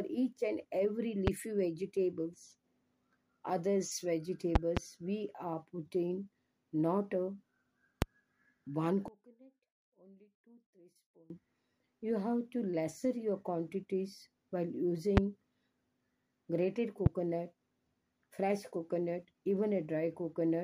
each and every leafy vegetables, others vegetables, we are putting not a one coconut, only two, three spoon you have to lesser your quantities while using grated coconut, fresh coconut, even a dry coconut,